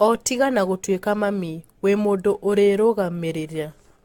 O tiga na gũtuĩka mami, wi mũndũ ũrirũgamirira."